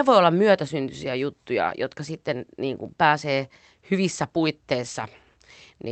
voi olla myötäsyntyisiä juttuja, jotka sitten niin kuin pääsee hyvissä puitteissa